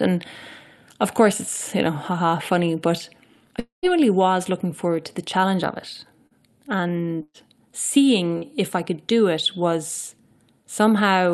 And of course, it's, you know, haha, funny, but I genuinely was looking forward to the challenge of it. And seeing if I could do it was somehow